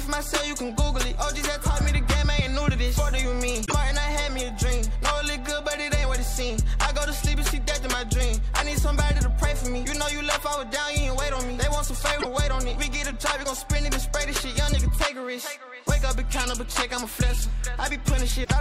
This my cell, you can Google it. OGs that taught me the game, I ain't new to this. What do you mean? Martin, I had me a dream. Know it look good, but it ain't what it seems. I go to sleep and see death in my dream. I need somebody to pray for me. You know you left, I was down, you ain't wait on me. They want some favors, to wait on it. We get a job, we gon' spin it and spray this shit. Young nigga, take a risk. Take a risk. Count up a check, I'm a flexer. I be putting shit Thought